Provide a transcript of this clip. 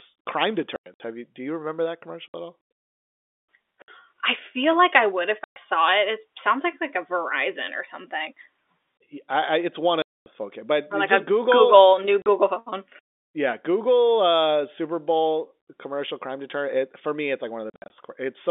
crime deterrent. Have you do you remember that commercial at all? I feel like I would if saw it. It sounds like like a Verizon or something. I, I, it's one of those okay. But like just Google Google new Google phone. Yeah, Google uh, Super Bowl commercial crime deterrent. It, for me, it's like one of the best. It's so